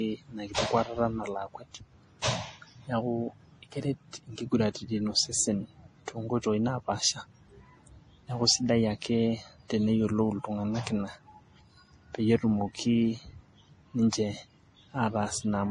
inakiti kuatata nakwet. neeku keret inkuguraritin osesen. too too nkoitoi naapasha. neeku sidai ake tenyiolou iltungank ina. neeku kisidai tenees ina amu